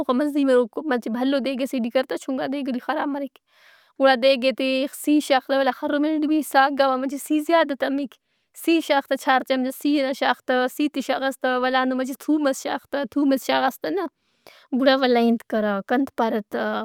مزہی مرو۔ مچہ بھلو دیگ ئسے ٹی کر تا چھنکا دیگ ئٹی خراب مریک۔ گڑا دیگ ئے تِخ سِی شاغ تہ ولدا خرمین ٹی بھی ساگ آ وامچہ سی زیادہ تمِّک، سِی شاغ تہ چار چمچہ۔ سی نا شاغ تہ سیت ئے شاغاس تا ولدا ہندن تھوم ئس شاغ تا۔ تھوم ئس شاغاس تانہ گڑا ولدا ہِن کرک انت پارہ تہ۔